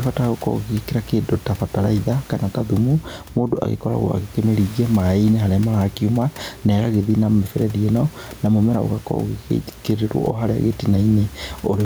ũngĩgĩbatara gũkorwo ũgĩgĩkĩra kĩndũ ta bataraitha, kana ta thumu, mũndũ agĩkoragwo agĩkĩmĩringia maaĩ-inĩ harĩa marakiuma na ĩgagĩthiĩ na mĩberethi ĩno, na mũmera ũgakorwo ũgĩgĩitĩkĩrĩrwo o harĩa gĩtina-inĩ. Ũrĩmi